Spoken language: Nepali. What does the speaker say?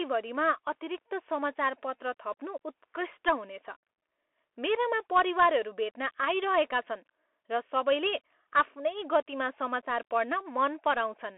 डेलिभरीमा अतिरिक्त समाचारपत्र थप्नु उत्कृष्ट हुनेछ! मेरामा परिवारहरू भेट्न आइरहेका छन्, र सबैले आफ्नै गतिमा समाचार पढ्न मन पराउँछन्।